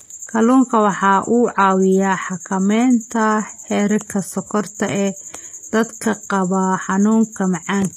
Kalluunku waxa uu caawiyaa xakamaynta heerka sonkorta ee dadka qaba xanuunka macaanka.